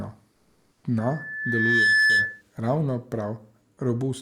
dna deluje še ravno prav